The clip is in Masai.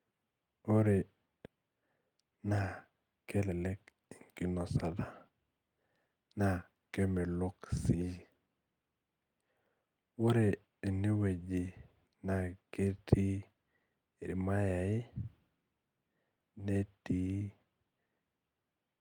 Ore na kelelek enkinosata na kemelok sii ore enewueji na ketii irmayai netii